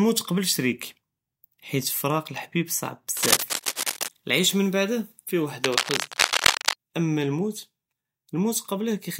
נמוט קבל שריקי, חית פיראק לחביב סעב בזאף, לאעיש מן בדאה פיה ואחדה ו חזן אמה אלמוט קבלו